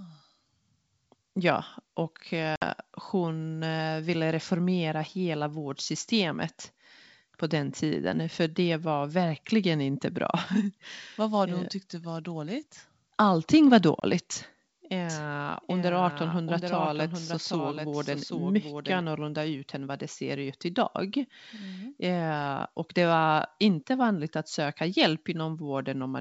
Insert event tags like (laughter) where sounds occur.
Ja, och eh, hon eh, ville reformera hela vårdsystemet på den tiden, för det var verkligen inte bra. (laughs) Vad var det hon eh. tyckte var dåligt? Allting var dåligt. Under 1800-talet så såg vården mycket annorlunda ut än vad det ser ut idag. Mm. Och det var inte vanligt att söka hjälp inom vården om man